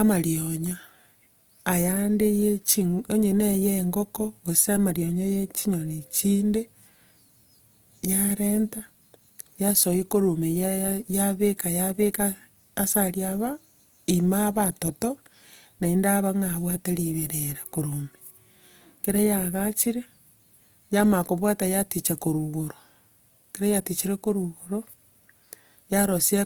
amarionya, aya aande ya eching'u onya na eye engoko, gose amarionya ya echinyoni chinde, yarenta, yasoia korwa ime, ya- ya- yabeka yabeka, ase aria aba, ima abe atoto, naende abe ng'a abwate riberera korwa ime. Ekero yaagachire, yamanya kobwata yaticha korwa igoro. Ekero yatichire korwa igoro, yarosia